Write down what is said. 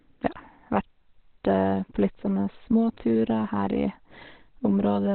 Ja, vært på litt sånne småturer her i området.